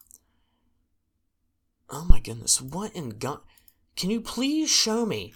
Oh my goodness, what in God? Can you please show me?